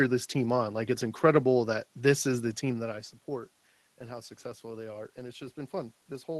this team on. Like it's incredible that this is the team that I support and how successful they are. And it's just been fun. This